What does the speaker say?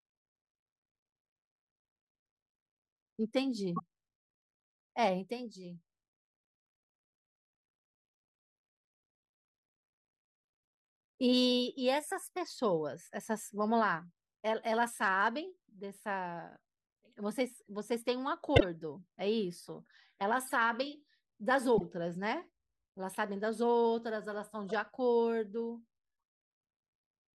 Entendi. É, entendi. E, e essas pessoas, essas, vamos lá, el- elas sabem dessa. Vocês, vocês têm um acordo, é isso. Elas sabem das outras, né? Elas sabem das outras, elas estão de acordo.